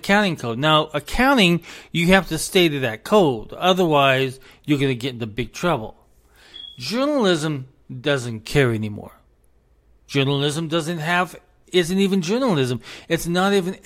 accounting code. Now, accounting, you have to stay to that code. Otherwise, you're going to get into big trouble. Journalism doesn't care anymore. Journalism doesn't have, isn't even journalism. It's not even